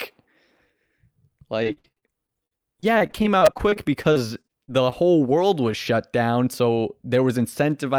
Like, yeah, it came out quick because the whole world was shut down, so there was incentivization